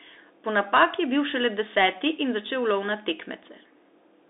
Po napaki je bil šele deseti in začel lov na tekmece.